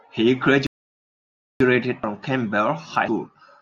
He graduated from Campbell High School,